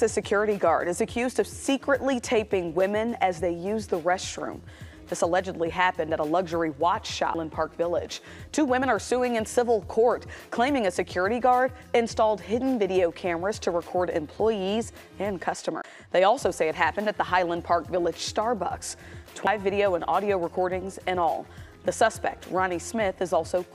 security guard is accused of secretly taping women as they use the restroom. This allegedly happened at a luxury watch shop Highland Park Village. Two women are suing in civil court, claiming a security guard installed hidden video cameras to record employees and customers. They also say it happened at the Highland Park Village Starbucks. 25 video and audio recordings in all. The suspect, Ronnie Smith, is also